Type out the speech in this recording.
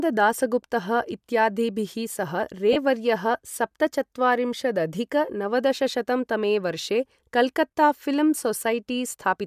दासगुप्तः इत्यादिभिः सह रे वर्यः सप्तचत्वारिंशदधिक नवदशशतं तमे वर्षे कल्कत्ता ऴिल्म् सोसैटी स्थापितवान्।